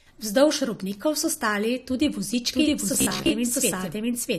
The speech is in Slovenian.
Vzdolž robnikov so stali tudi vozički s sadjem in cvetjem.